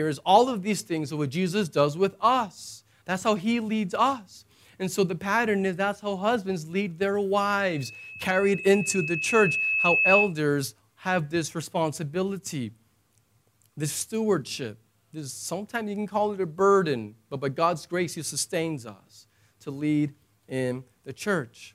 is all of these things are what Jesus does with us. That's how he leads us. And so, the pattern is that's how husbands lead their wives, carried into the church, how elders have this responsibility, this stewardship. This, sometimes you can call it a burden, but by God's grace, He sustains us to lead in the church.